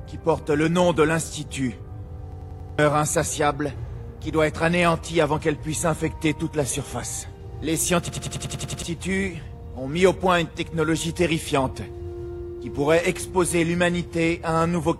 qui porte le nom de l'Institut. tumeur insatiable qui doit être anéantie avant qu'elle puisse infecter toute la surface. Les scientifiques l'Institut ont mis au point une technologie terrifiante qui pourrait exposer l'humanité à un nouveau